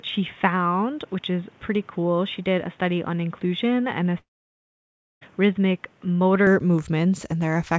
she found, which is pretty cool. She did a study on inclusion and a rhythmic motor movements and their effect